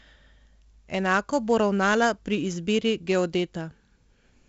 Enako bo ravnala pri izbiri geodeta.